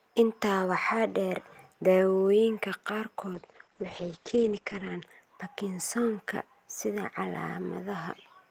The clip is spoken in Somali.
Intaa waxaa dheer, daawooyinka qaarkood waxay keeni karaan Parkinsonka sida calaamadaha.